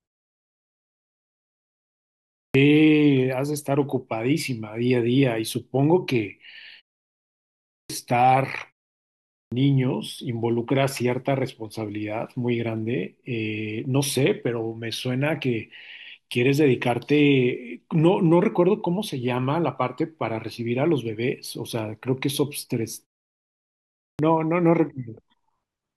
que has de estar ocupadísima día a día y supongo que estar niños involucra cierta responsabilidad muy grande. Eh, no sé, pero me suena que quieres dedicarte, no, no recuerdo cómo se llama la parte para recibir a los bebés, o sea, creo que es obstetricia, no, no, no recuerdo.